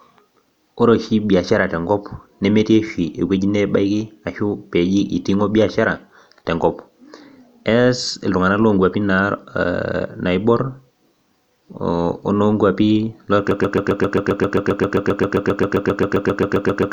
oree oshi biashara tenkop, nemetii oshii nabaki neji eiting'o biashara tenkop eass iltung'anak loonkuapi naibor onoo nkuapi olkilo